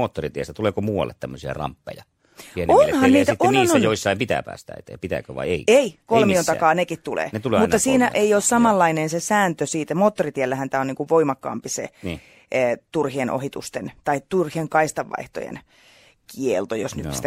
moottoritiestä, tuleeko muualle tämmöisiä ramppeja? Onhan niitä, ja on, niissä on, on. joissain pitää päästä eteen, pitääkö vai ei? Ei, kolmion takaa nekin tulee. Ne tulee Mutta siinä kolmion. ei ole samanlainen se sääntö siitä, moottoritiellähän tämä on niin kuin voimakkaampi se niin. eh, turhien ohitusten tai turhien kaistanvaihtojen kielto, jos nyt Joo. sitä